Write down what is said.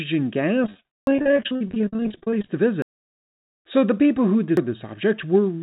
hydrogen gas, might actually be a nice place to visit. So the people who discovered this object were